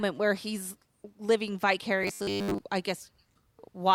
where he's living vicariously through I guess